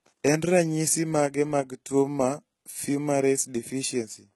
en ranyisi mage mag tuo ma Fumarace deficiency